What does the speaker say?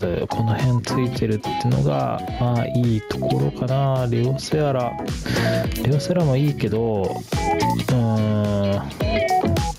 トルこの辺ついてるってのがまあいいところかなレオセアラレオセアラもいいけどうー